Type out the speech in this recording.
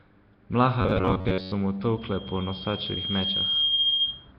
Mlahave roke so mu tolkle po nosačevih mečah.